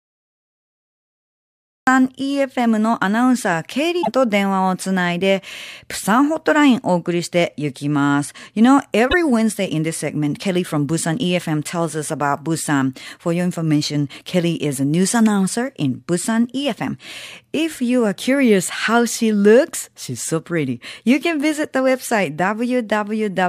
サン EFM know, every Wednesday in this segment, Kelly from Busan EFM tells us about Busan. For your information, Kelly is a news announcer in Busan EFM. If you are curious how she looks, she's so pretty. You can visit the website